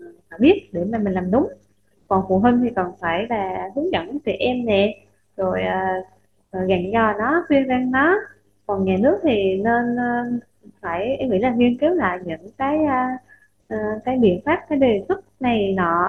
phải biết để mà mình làm đúng còn phụ huynh thì cần phải là hướng dẫn trẻ em nè rồi à, à, dặn dò nó khuyên răn nó còn nhà nước thì nên à, phải em nghĩ là nghiên cứu lại những cái à, à, cái biện pháp cái đề xuất này nọ